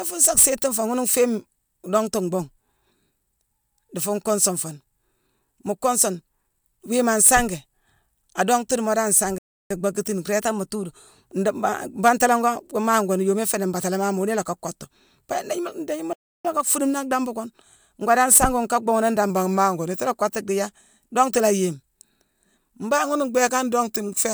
fuune sa siitingh foo, ghune nfééme dongtu mbhuugh dii fuune kuunsune fuune. Mu kuunsune, wiimo an sangi, adonghtu dii moodo an sangi, backatine, réétamo tuudu. Ndii-mbangh-bantalangong-wuumangune, yoomi ifééni nbaatalamaama wuuni ilacka kottu. Pabia ndééjii-ndééji mu lacka fuunume nii ak bambu kune, ngoo dii an sangi ghune ka bhuughune nadambamaane gune, itiila kottu dhii yicki yaakh dongtu la ayééme. Mbangh ghuna mbhééké han dongtu nféé,